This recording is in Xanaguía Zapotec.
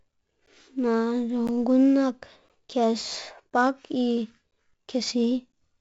naꞌ c̲h̲ow guꞌn nak kes bak y kesiy.